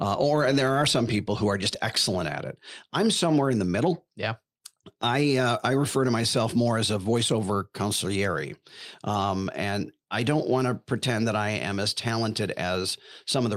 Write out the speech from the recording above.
Uh, or there are some people who are just excellent at it. I'm somewhere in the middle. Yeah. I uh, I refer to myself more as a voiceover consigliere, um, and I don't want to pretend that I am as talented as some of the